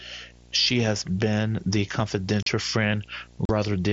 She has been the confidential friend rather than